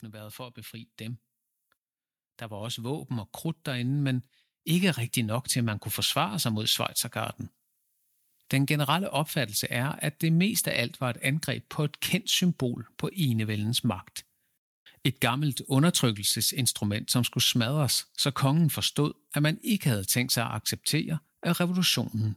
været for at befri dem. Der var også våben og krudt derinde, men ikke rigtig nok til, at man kunne forsvare sig mod Schweizergarden. Den generelle opfattelse er, at det mest af alt var et angreb på et kendt symbol på enevældens magt, et gammelt undertrykkelsesinstrument, som skulle smadres, så kongen forstod, at man ikke havde tænkt sig at acceptere, at revolutionen